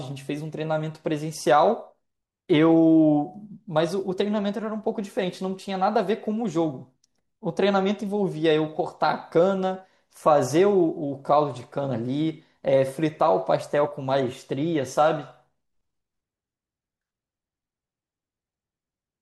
A gente fez um treinamento presencial. Eu, mas o, o treinamento era um pouco diferente, não tinha nada a ver com o jogo. O treinamento envolvia eu cortar a cana, fazer o, o caldo de cana ali, é, fritar o pastel com maestria, sabe?